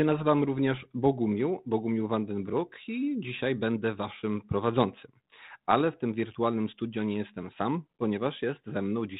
nazywam również Bogumił, Bogumił Vandenbroek i dzisiaj będę Waszym prowadzącym. Ale w tym wirtualnym studio nie jestem sam, ponieważ jest ze mną